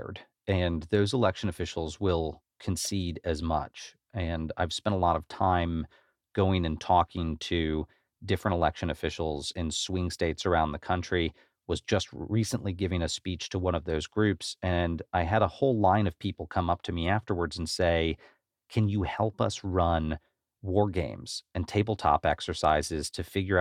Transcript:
and those election officials will concede as much. And I've spent a lot of time going and talking to different election officials in swing states around the country, was just recently giving a speech to one of those groups. And I had a whole line of people come up to me afterwards and say, Can you help us run war games and tabletop exercises to figure